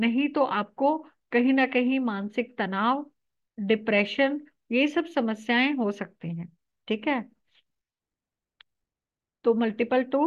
नहीं तो आपको कहीं ना कहीं मानसिक तनाव डिप्रेशन ये सब समस्याएं हो सकती हैं ठीक है तो मल्टीपल टू